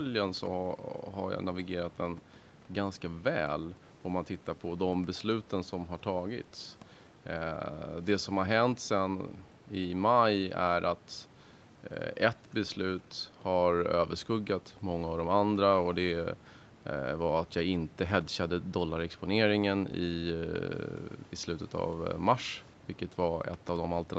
så har jag navigerat den ganska väl om man tittar på de besluten som har tagits. Eh, det som har hänt sen i maj är att eh, ett beslut har överskuggat många av de andra och det var att jag inte hedgade dollarexponeringen i, i slutet av mars vilket var ett av de